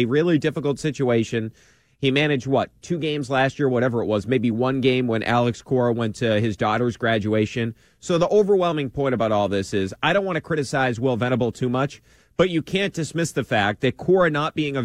really difficult situation. He managed what two games last year, whatever it was, maybe one game when Alex Cora went to his daughter's graduation. So the overwhelming point about all this is I don't want to criticize Will Venable too much, but you can't dismiss the fact that Cora not being